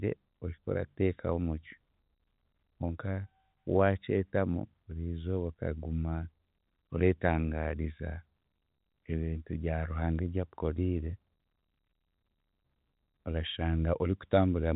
ohike orateekaho omutwe, konka waakyetamu buriizooba okaguma oreetangaariza ebintu bya Ruhanga ebyakukoriire, orashanga orikutamburira